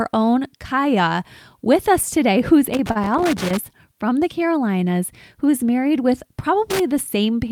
own Kya with us today, who's a biologist from the Carolinas who is married with probably the same